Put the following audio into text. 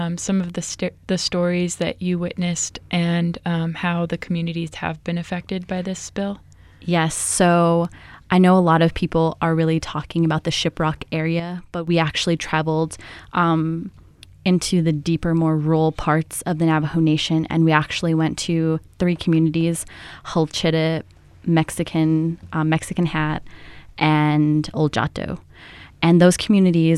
um, some of the st- the stories that you witnessed and um, how the communities have been affected by this spill? Yes. So I know a lot of people are really talking about the Shiprock area, but we actually traveled um, into the deeper, more rural parts of the Navajo Nation, and we actually went to three communities: Halchita, Mexican uh, Mexican Hat, and Oljato. And those communities